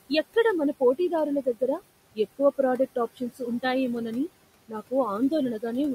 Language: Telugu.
ఎక్కడ మన పోటీదారుల దగ్గర ఎక్కువ ప్రాడక్టు ఆప్షన్లు ఉంటాయేమోనని నాకు ఆందోళనగానే